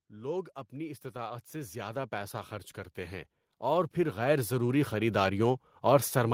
لوگ اپنی استطاعت سے زیادہ پیسہ خرچ کرتے ہیں اور پھر غیر ضروری خریداریوں اور سرمایہ